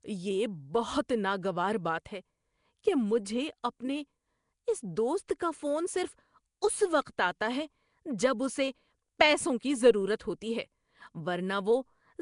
یہ بہت ناگوار بات ہے کہ مجھے اپنے اس دوست کا فون صرف اس وقت آتا ہے جب اسے پیسوں کی ضرورت ہوتی ہے ورنہ وہ